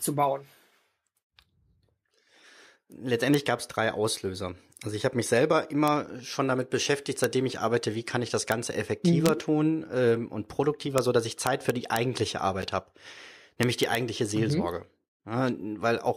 aufzubauen? Letztendlich gab es drei Auslöser. Also ich habe mich selber immer schon damit beschäftigt, seitdem ich arbeite, wie kann ich das Ganze effektiver mhm. tun ähm, und produktiver, so dass ich Zeit für die eigentliche Arbeit habe, nämlich die eigentliche mhm. Seelsorge. Mhm. Ja, weil auch